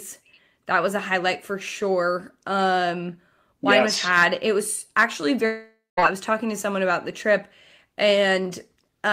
That was a highlight for sure. Um, wine yes. was had. It was actually very I was talking to someone about the trip, and